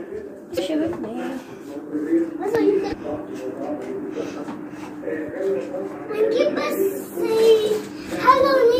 بس